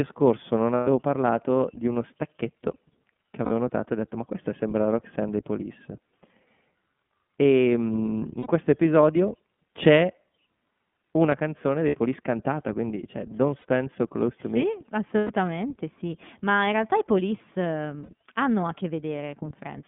scorso non avevo parlato di uno stacchetto che avevo notato e ho detto ma questa sembra Roxanne dei Police. E ehm, mh, in questo episodio c'è una canzone dei Police cantata, quindi cioè Don't Stand So Close to sì, Me. Sì, assolutamente sì, ma in realtà i Police eh, hanno a che vedere con Friends,